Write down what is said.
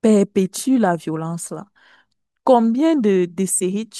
perpétue la violence là. Combien de, de séries